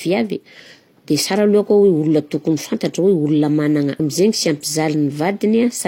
viavy de sara lohaka hoe olona tokony fantatra hoe olona managna am'zaigny sy ampizaly ny vadiny an